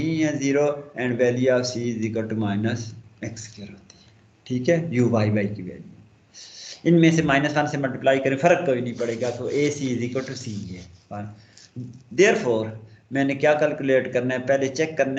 है zero and value of C is equal to minus x square होती है ठीक है यू वाई वाई की वैल्यू इनमें से माइनस वन से मल्टीप्लाई करें फर्क कभी नहीं पड़ेगा तो ए सी इज इक्वल टू सी है देर फोर मैंने क्या कैलकुलेट करना है पहले चेक करना